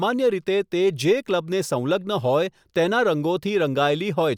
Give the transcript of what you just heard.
સામાન્ય રીતે તે જે ક્લબને સંલગ્ન હોય તેના રંગોથી રંગાયેલી હોય